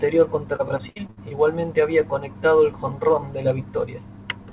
anterior contra Brasil, igualmente había conectado el jonrón de la victoria.